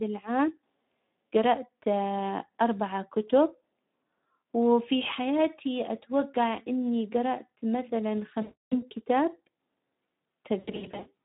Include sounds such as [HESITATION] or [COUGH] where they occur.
العام جرأت [HESITATION] أربعة كتب، وفي حياتي أتوجع إني جرأت مثلا خمسين كتاب تجريبا